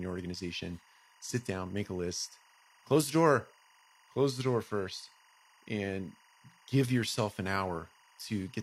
your organization sit down make a list close the door close the door first and give yourself an hour to get